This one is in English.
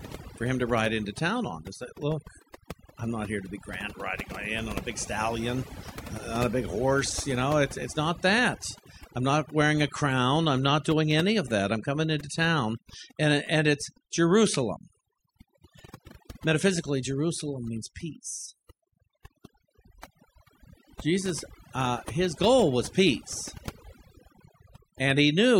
for him to ride into town on to say, look, I'm not here to be grand riding in on a big stallion, uh, on a big horse. You know, it's it's not that. I'm not wearing a crown. I'm not doing any of that. I'm coming into town, and and it's Jerusalem. Metaphysically, Jerusalem means peace. Jesus, uh, his goal was peace, and he knew